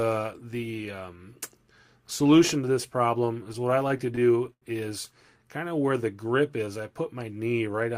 the the um, solution to this problem is what I like to do is kind of where the grip is. I put my knee right